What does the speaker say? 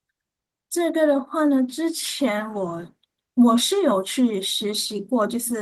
这个的话呢，之前我我是有去实习过，就是